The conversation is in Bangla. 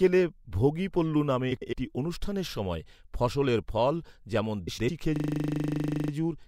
বিকেলে ভোগী পল্লু নামে একটি অনুষ্ঠানের সময়, ফসলের ফল, যেমন, দেশী খেজুর